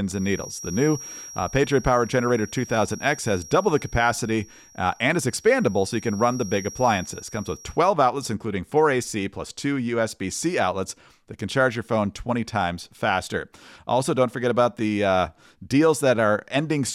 pins and needles. The new uh, Patriot Power Generator 2000X has double the capacity uh, and is expandable so you can run the big appliances. Comes with 12 outlets, including 4 AC plus 2 USB C outlets that can charge your phone 20 times faster. Also, don't forget about the uh, deals that are ending